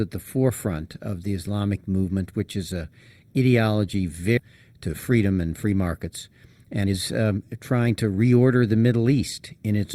at the forefront of the Islamic movement, which is a ideology very to freedom and free markets and is um, trying to reorder the Middle East in its